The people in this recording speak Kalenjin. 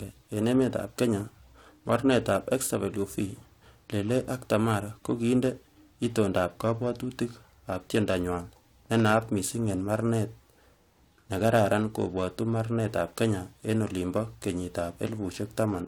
en emetab Kenya, Mornetab SWV,Lelee ak Tamar ko kinde itindob kobwotutik ak tiendonywan nenat missing en mararet nekararan koibwotu mararetab Kenya en olimbo kenyit ab elfusiek taman